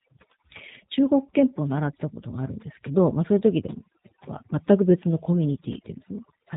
中国憲法を習ってたことがあるんですけど、まあ、そういう時でも全く別のコミュニティというのもあ